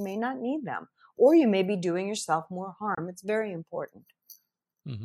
may not need them, or you may be doing yourself more harm. It's very important. Mm-hmm.